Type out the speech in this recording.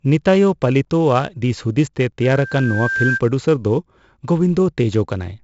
ᱱᱤᱛᱟᱭᱤ ᱯᱟᱞᱤᱛᱚᱻᱟᱜ ᱫᱤᱥᱦᱩᱫᱤᱥ ᱛᱮ ᱛᱮᱭᱟᱨ ᱟᱠᱟᱱ ᱱᱚᱣᱟ ᱯᱷᱤᱢ ᱯᱨᱚᱰᱭᱩᱥᱚᱨ ᱫᱚ ᱜᱳᱵᱤᱱᱫᱚ ᱛᱮᱡᱚ ᱠᱟᱱᱟᱭ।